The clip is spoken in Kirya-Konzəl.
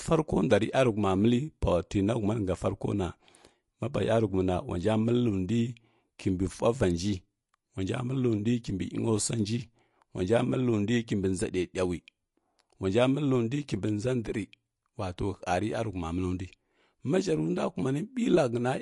sarko nduari yazuhuma məli pa tinatuman sa farko na mapa yaruhumi na wanja məli ndui kimbi fhəvanji ulansa məlundui kimbi inosuanji ulanja məlindui kimbi nʒa ɗeɗau wanja məlundui kimbi nʒa ndri wato hari yaruhama məlindui maʒerundua kumani ɓila həna